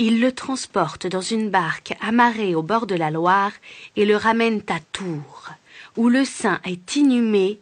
Il le transporte dans une barque amarrée au bord de la Loire et le ramène à Tours, où le saint est inhumé